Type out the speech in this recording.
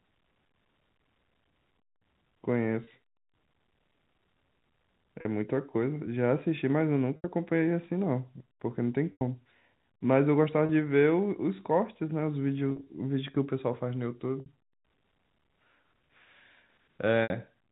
Conheço. É muita coisa. Já assisti, mas eu nunca acompanhei assim, não. Porque não tem como. Mas eu gostava de ver o- os cortes, né? Os vídeos, o vídeo que o pessoal faz no YouTube. É,